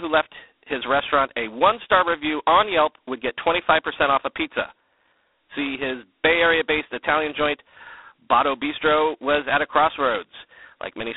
who left his restaurant a one star review on Yelp would get 25% off a pizza. See his Bay Area based Italian joint, Botto Bistro was at a crossroads. Like many